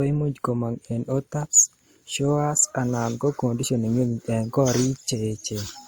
koimuch komong en hot tubs, showers anan ko conditioning units en korik cheechen